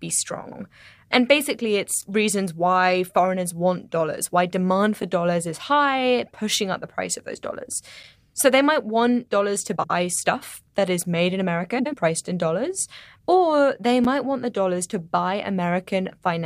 be strong. And basically, it's reasons why foreigners want dollars, why demand for dollars is high, pushing up the price of those dollars. So they might want dollars to buy stuff that is made in America and priced in dollars, or they might want the dollars to buy American